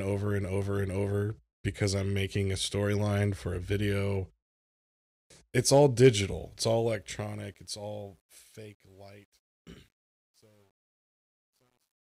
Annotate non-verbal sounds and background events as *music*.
over and over and over because I'm making a storyline for a video. It's all digital. It's all electronic. It's all fake light. *clears throat* so some